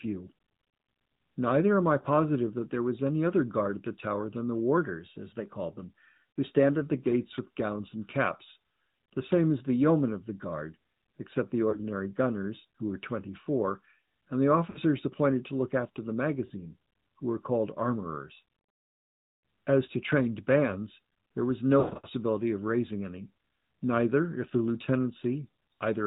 few. Neither am I positive that there was any other guard at the Tower than the warders, as they called them, who stand at the gates with gowns and caps, the same as the yeomen of the guard, except the ordinary gunners, who were twenty four, and the officers appointed to look after the magazine, who were called armourers. As to trained bands, there was no possibility of raising any. Neither, if the lieutenancy, either